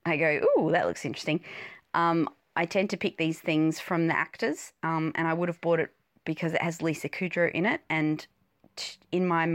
I go, ooh, that looks interesting. Um, I tend to pick these things from the actors, um, and I would have bought it because it has Lisa Kudrow in it. And t- in my